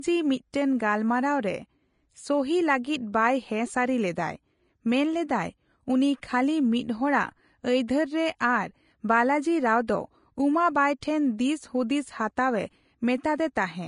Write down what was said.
ᱢᱤᱫᱴᱟᱝ ᱜᱟᱞᱢᱟᱨᱟᱣ ᱨᱮ ᱥᱚᱦᱤ ᱞᱟᱹᱜᱤᱫ ᱵᱟᱭ ᱦᱮᱸ ᱥᱟᱹᱨᱤ ᱞᱮᱫᱟᱭ ᱾ ᱢᱮᱱᱞᱮᱫᱟᱭ ᱩᱱᱤ ᱠᱷᱟᱹᱞᱤ ᱢᱤᱫᱦᱚᱲ ᱟᱜ ᱟᱹᱭᱫᱷᱟᱹᱨᱨᱮ ᱟᱨ ᱵᱟᱞᱟᱡᱤ ᱨᱟᱣ ᱫᱚ ᱩᱢᱟᱵᱟᱝ ᱴᱷᱮᱱ ᱫᱤᱥ ᱦᱩᱫᱤᱥ ᱦᱟᱛᱟᱣ ᱮ ᱢᱮᱛᱟᱛᱮ ᱛᱟᱸᱦᱮ